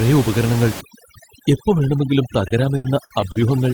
ഉപകരണങ്ങൾ എപ്പോ വേണമെങ്കിലും തകരാമെന്ന അഭ്യൂഹങ്ങൾ